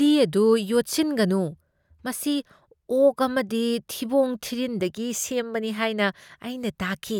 ꯑꯗꯨ ꯌꯣꯠꯁꯤꯟꯒꯅꯨ꯫ ꯃꯁꯤ ꯑꯣꯛ ꯑꯃꯒꯤ ꯊꯤꯕꯣꯡ ꯊꯤꯔꯤꯟꯗꯒꯤ ꯁꯦꯝꯕꯅꯤ ꯍꯥꯏꯅ ꯑꯩꯅ ꯇꯥꯈꯤ꯫